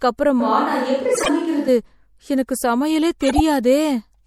அப்புறமா நான் எப்படி சமைக்கிறது? எனக்கு சமையலேத் தெரியாதே!